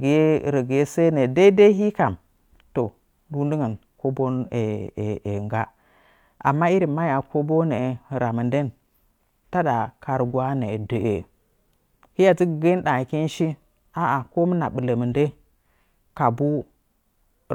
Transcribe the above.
ragɨye saawuza dai dəi hii kam to nduundɨngən hii kam ngga. Amma irin mahyaa koboo nəə ra mɨndən taɗa ka rugwan. Hiya dzɨ gəgə indɨɗangə kin shi ko hiya ɓɨlə mɨndə kabuu